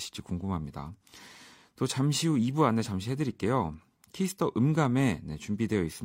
계실지 궁금합니다. 또 잠시 후 2부 안내 잠시 해드릴게요. 키스터 음감에 네, 준비되어